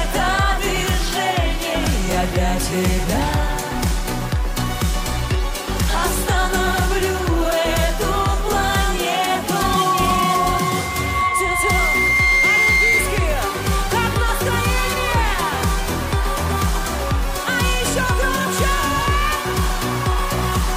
тебя остановлю эту планету. как настроение, а еще